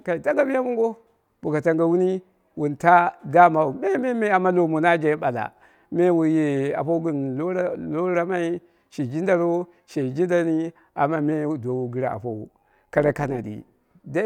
kai tange miya mongo, boko tange wuni wun ta daama wu meme amma lowo mono a jaɓeɓala me wu ye aɓo gɨn lorammai she jindol ro she jindani amma me wu dowu gɨre apowu kara kanadi dai